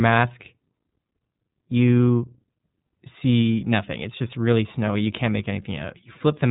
mask. You see nothing. It's just really snowy. You can't make anything out. You flip the